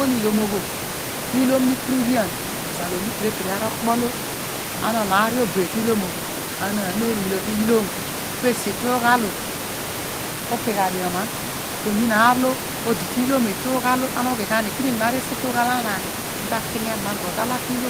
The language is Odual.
ilom bho ilom nikurughian izal odigh kere kere okpo ana omari o be tilom bho ana ne meol pesi iituugha olo uki gha dio oman poyiin aar olo odi tilom itungha lo ana ughi gha ni kin es itungha lo ana aghi ane ta tungha aman but talaka ilom